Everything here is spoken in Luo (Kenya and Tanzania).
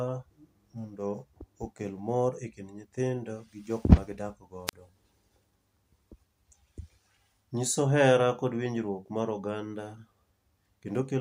mondo okel mor e kind nyithindo gi jok ma gidak godo. Nyiso hera kod winjruok mar oganda, kendo kelo